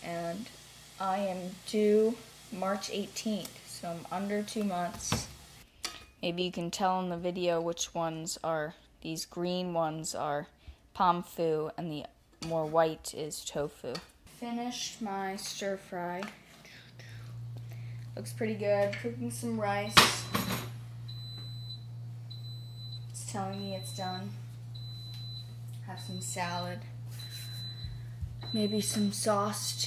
and I am due March 18th, so I'm under two months. Maybe you can tell in the video which ones are, these green ones are Pumfu, and the more white is tofu. Finished my stir fry. Looks pretty good. Cooking some rice. It's telling me it's done have some salad, maybe some sauce